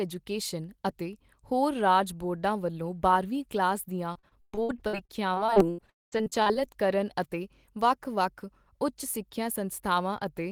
education ਅਤੇ ਹੋਰ ਰਾਜ ਬੋਰਡਾਂ ਵਲੋਂ ਬਾਰ੍ਹਵੀਂ ਕਲਾਸ ਦੀਆਂ ਬੋਰਡ ਪ੍ਰੀਖਿਆਵਾਂ ਨੂੰ ਸੰਚਾਲਤ ਕਰਨ ਅਤੇ ਵੱਖ-ਵੱਖ ਉੱਚ ਸਿੱਖਿਆ ਸੰਸਥਾਵਾਂ ਅਤੇ